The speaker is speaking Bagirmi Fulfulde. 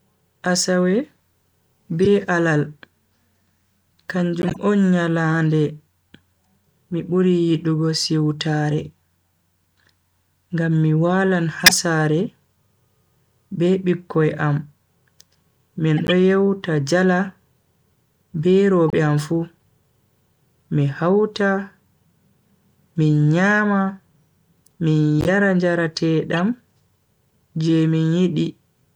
Asawe be alal kanjum on nyalande mi buri yidugo siwtaare ngam mi walan ha saree be bikkoi am min do yewta jala be robe am fu mi hauta min nyama min yara njaratedam je min yidi.